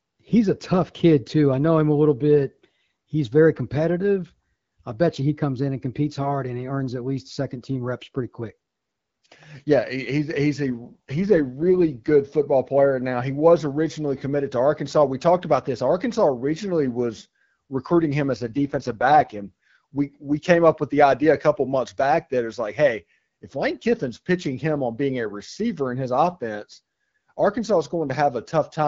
He's a tough kid too. I know him a little bit. He's very competitive. I bet you he comes in and competes hard, and he earns at least second team reps pretty quick. Yeah, he's he's a he's a really good football player. Now he was originally committed to Arkansas. We talked about this. Arkansas originally was recruiting him as a defensive back, and we we came up with the idea a couple months back that it's like, hey, if Lane Kiffin's pitching him on being a receiver in his offense, Arkansas is going to have a tough